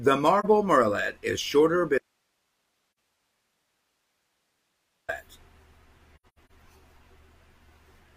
The Marbled murrelet is shorter-billed murrelet.